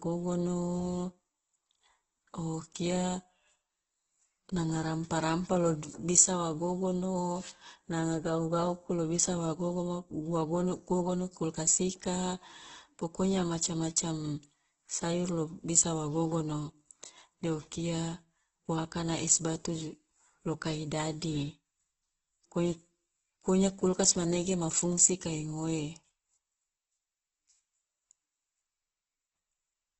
gogono, o kia nanga rampa rampa lo bisa wa gogono, nanga gau- gauku lo bisa wa gogomo guagono gogono kulkas ika, pokonya macam macam sayur lo bisa wa gogono de o kia wa akana es batu loka i dadi, pokonya pokonya kulkas manege ma fungsi kai ngoe,